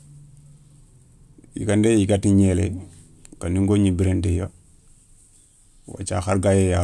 yigandé yeyi i gatini gnélé ganinko gni biréné téya wathia har gayéyi a